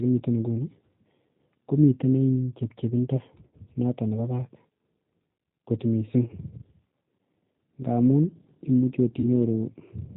kimiten eng nguni komiten eng chepchepindo noton nebo barak kot mising ngamun imuche akot inyoru